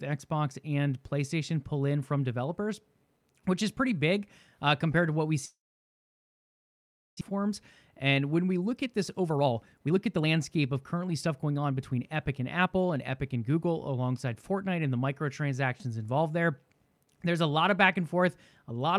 Xbox and PlayStation pull in from developers, which is pretty big uh, compared to what we see platforms. And when we look at this overall, we look at the landscape of currently stuff going on between Epic and Apple and Epic and Google alongside Fortnite and the microtransactions involved there. There's a lot of back and forth, a lot